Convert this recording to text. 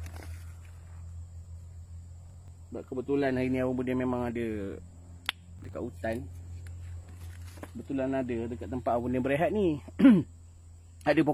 Sebab kebetulan hari ni abang budi memang ada dekat hutan. Betulan ada dekat tempat abang budi berehat ni. ada